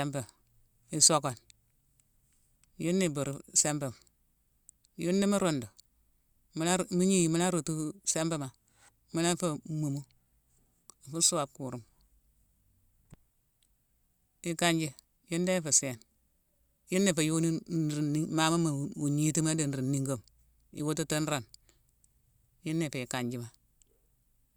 simbama, isokane. Yona ibur simbama. Yune ni mu rundu, mu la mu gni yi, mula rotu-u simbama, mu la fé mhumu; nfu soobe kurma. I kanji, yune dan ifé sééne. Yuna ifé yoni ru-ru-ni-mamoma wu ngnitima di ru ningoma. I wutitinroni. Yuna ifé ikanjima.